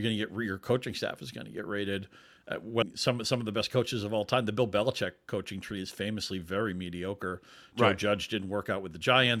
going to get your coaching staff is going to get rated uh, whether mean, some some of the best coaches of all time, the Bill Belichick coaching tree is famously very mediocre. Joe right. Judge didn't work out with the Giants.